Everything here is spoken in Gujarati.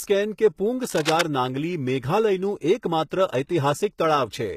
કે પુંગ સજાર નાંગલી મેઘાલયનું એકમાત્ર ઐતિહાસિક તળાવ છે.